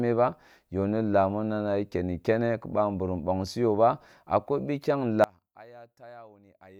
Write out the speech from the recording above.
ba yo no laa mu nana ya kennu kene ki ba mbura bong si yo ba akwai bikyang lola aya taya wuni a